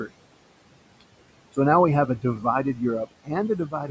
Curtain. So now we have a divided Europe and a divided